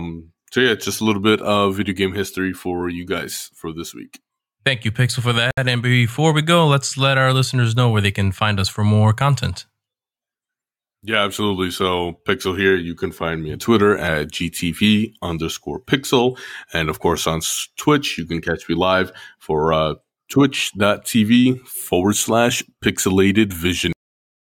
yeah, just a little bit of video game history for you guys for this week. Thank you, Pixel, for that. And before we go, let's let our listeners know where they can find us for more content. Yeah, absolutely. So Pixel here, you can find me on Twitter at GTV underscore Pixel. And of course on Twitch, you can catch me live for uh, twitch.tv forward slash pixelated visionary.